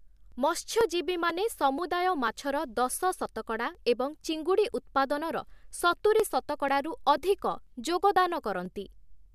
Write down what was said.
ମତ୍ସ୍ୟଜୀବୀମାନେ ସମୁଦାୟ ମାଛର ଦଶ ଶତକଡ଼ା ଏବଂ ଚିଙ୍ଗୁଡ଼ି ଉତ୍ପାଦନର ସତୁରୀ ଶତକଡ଼ାରୁ ଅଧିକ ଯୋଗଦାନ କରନ୍ତି ।